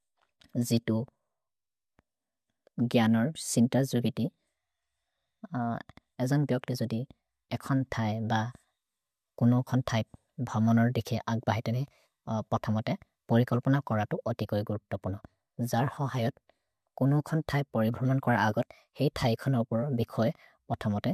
जितु ग्यनर् सिन्त जुबिति अजन् बिअक्ति जुबिति एखन् थै ब कुनो खन् थै भमनर् दिखे अग् बहेते ने पथमते परिकल्पुन करतु अति कोइ गुर्प्त पोन जर् हो हैओत् कुनो खन् थै परिभमन् कर् अगत्